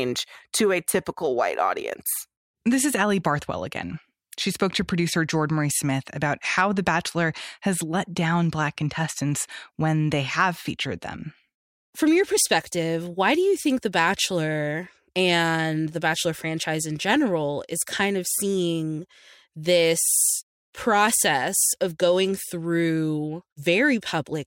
to a typical white audience this is Ali Barthwell again. She spoke to producer Jordan Marie Smith about how The Bachelor has let down Black contestants when they have featured them. From your perspective, why do you think The Bachelor and the Bachelor franchise in general is kind of seeing this process of going through very